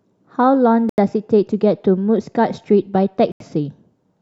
how long does it take to get to Muscat Street by taxi